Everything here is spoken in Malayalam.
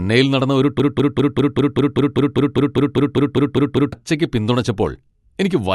ചെന്നൈയിൽ നടന്ന ഒരു പച്ചയ്ക്ക് പിന്തുണച്ചപ്പോൾ എനിക്ക്